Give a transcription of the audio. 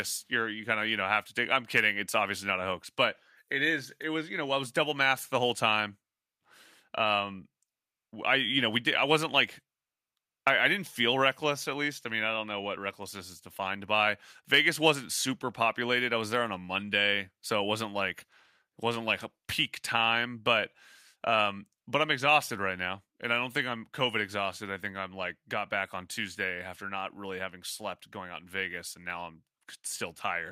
You're you kind of you know have to take. I'm kidding. It's obviously not a hoax, but it is. It was you know I was double masked the whole time. Um, I you know we did. I wasn't like. I, I didn't feel reckless, at least. I mean, I don't know what recklessness is defined by. Vegas wasn't super populated. I was there on a Monday, so it wasn't like it wasn't like a peak time. But um, but I'm exhausted right now and I don't think I'm COVID exhausted. I think I'm like got back on Tuesday after not really having slept going out in Vegas, and now I'm still tired,